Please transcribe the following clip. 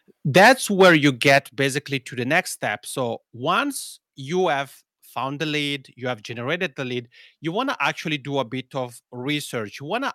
that's where you get basically to the next step so once you have found the lead you have generated the lead you want to actually do a bit of research you want to